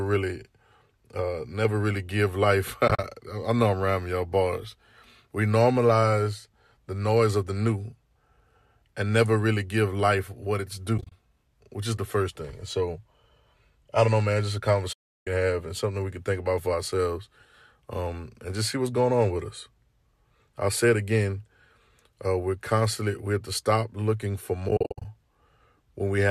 really, uh, never really give life. I know I'm rhyming y'all bars. We normalize the noise of the new, and never really give life what it's due, which is the first thing. so, I don't know, man, just a conversation can have and something we can think about for ourselves um, and just see what's going on with us. I'll say it again. Uh, we're constantly, we have to stop looking for more when we